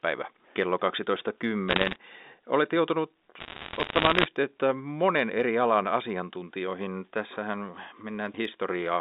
päivä kello 12.10. Olet joutunut ottamaan yhteyttä monen eri alan asiantuntijoihin. Tässähän mennään historiaa,